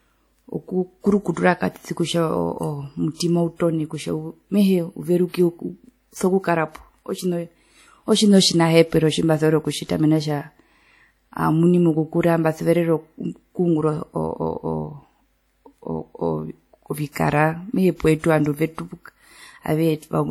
okurukutura katiti kutja omutima utone kutja mehee ouveruke uso kukarapo otjina otjinahepero tjimbasuvera okutjita mena kutja ami omuni mokukura mbasuverere okungura ooo oo oo ovikara mehee poetu ovandu vetupuka avehe